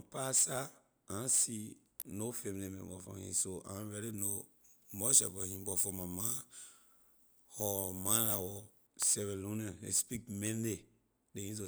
pa side I na see no family member from he so I na really know much about him but for my ma her ma la wor sierra leonean ley speak mande ley use to